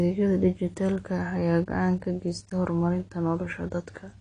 Adeegyada dijitaalka ah ayaa gacan ka geysta horumarinta nolosha dadka.